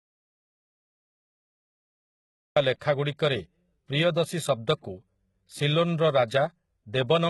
ଲେଖାଗୁଡ଼ିକରେ 'ପ୍ରିୟଦସୀ' ଶବ୍ଦକୁ ସିଲୋନ୍ ର ରାଜା 'ଦେବନମ୍ପିୟ